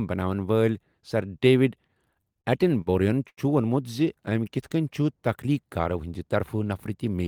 بناون وٲلۍ Sir David ایٚٹنبوروہن چُھ ووٚنمُت زِ أمۍ کِتھ کٔنۍ چھِ تخلیٖق کارو ہِنٛدِ طرفہٕ نفرتی میل